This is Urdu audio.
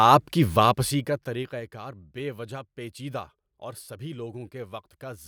آپ کا واپسی کا طریقۂ کار بے وجہ پیچیدہ اور سبھی لوگوں کے وقت کا